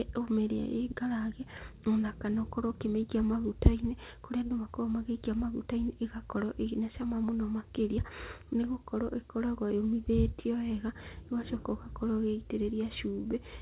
ũmĩrĩe ĩrĩ ngarange. Ona kana ũkorwo ũkĩmĩikia maguta-inĩ, kũrĩa andũ makoragwo makĩmĩikia maguta-inĩ ĩgakorwo ĩna cama mũno makĩria, nĩgũkorwo ĩkoragwo yũmithĩtio wega, ũgacoka ũgakorwo ũgĩitĩrĩria cumbĩ.